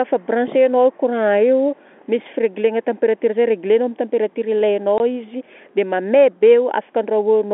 kafa branchénao courant io, misy firéglena température zay réglenao amin'ny température ilaignao izy dia mamay be eo. Afaka andrahoagnao